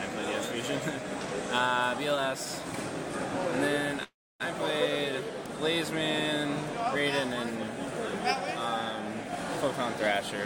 didn't play the Earth Fusion. uh, BLS, and then I played Blazeman, Raiden, and um, Photon Thrasher